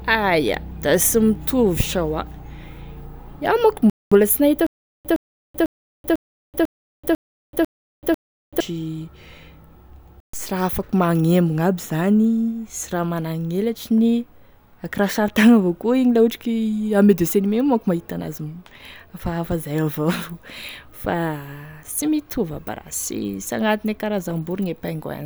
Aia da sy mitovy sa hoa iaho manko manko mbola sy nahita misy sy raha afaky magnembogny aby zany sy raha managn'elatriny, akoraha sary tagna avao koa igny la ohatry ki ame dessin animé io manko e mahita an'azy io hafahafa zay avao fa sy mitovy aby a ra sy agnatine karazam-boro gne pingouin